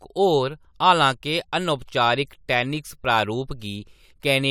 होर, हालां-के अनौपचारक, टैनिस प्रारूप गी